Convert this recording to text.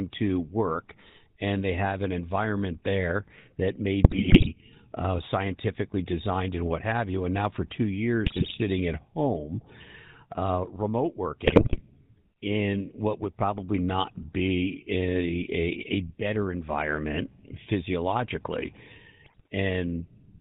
to work and they have an environment there that may be uh, scientifically designed and what have you. And now for two years is sitting at home, uh, remote working in what would probably not be a, a, a better environment physiologically. And